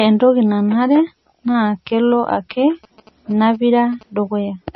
entoki nanare naa kelo ake inapira dukuya